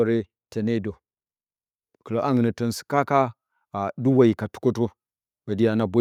tane də gwaaungnə ton sɨ kaka a dɨ wayi ka tukətə bofi ya na